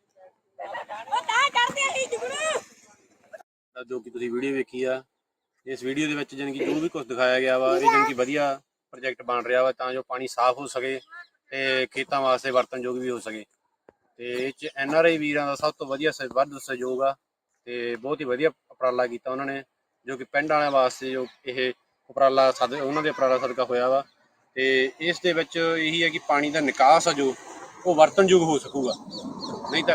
ਜੋ ਕਿ ਤੁਸੀਂ ਵੀਡੀਓ ਵੇਖੀ ਆ ਇਸ ਵੀਡੀਓ ਦੇ ਵਿੱਚ ਜਨ ਜੋ ਵੀ ਕੁਝ ਦਿਖਾਇਆ ਗਿਆ ਵਾ ਇਹ ਜਨ ਵਧੀਆ ਪ੍ਰੋਜੈਕਟ ਬਣ ਰਿਹਾ ਵਾ ਤਾਂ ਜੋ ਪਾਣੀ ਸਾਫ਼ ਹੋ ਸਕੇ ਤੇ ਖੇਤਾਂ ਵਾਸਤੇ ਵਰਤਨਯੋਗ ਯੋਗ ਵੀ ਹੋ ਸਕੇ ਤੇ ਇਹ ਚ ਐਨ ਆਰ ਆਈ ਵੀਰਾਂ ਦਾ ਸਭ ਤੋਂ ਵਧੀਆ ਵੱਧ ਸਹਿਯੋਗ ਆ ਤੇ ਬਹੁਤ ਹੀ ਵਧੀਆ ਉਪਰਾਲਾ ਕੀਤਾ ਉਹਨਾਂ ਨੇ ਜੋ ਕਿ ਪਿੰਡ ਵਾਲਿਆਂ ਵਾਸਤੇ ਜੋ ਇਹ ਉਪਰਾਲਾ ਸਦ ਉਹਨਾਂ ਦੇ ਉਪਰਾਲਾ ਸਦਕਾ ਹੋਇਆ ਵਾ ਤੇ ਇਸ ਦੇ ਵਿੱਚ ਇਹੀ ਹੈ ਕਿ ਪਾਣੀ ਦਾ ਨਿਕਾਸ ਆ ਜੋ ਉਹ ਵਰਤਨਯੋਗ ਹੋ ਸਕੂਗਾ ਨਹੀਂ ਤਾਂ